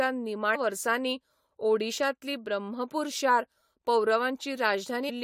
निमाण्या वर्सांनी ओडिशांतली ब्रह्मपूर शार पौरवांची राजधानी आशिल्ली